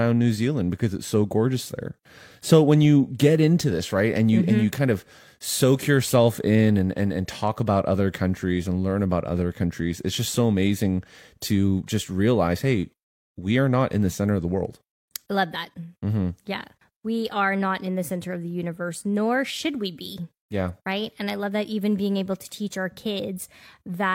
around New Zealand because it's so gorgeous there. So when you get into this, right, and you mm-hmm. and you kind of soak yourself in and, and and talk about other countries and learn about other countries, it's just so amazing to just realize, hey, we are not in the center of the world. I love that. Mm-hmm. Yeah. We are not in the center of the universe, nor should we be. Yeah. Right. And I love that even being able to teach our kids that